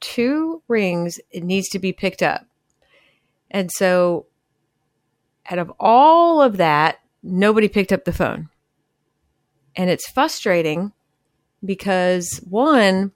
two rings, it needs to be picked up. And so, out of all of that, nobody picked up the phone. And it's frustrating because one,